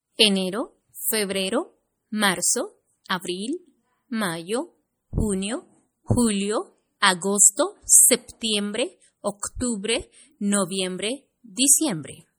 enero, febrero, marzo, abril, mayo, junio, julio, agosto, septiembre, octubre, noviembre, diciembre.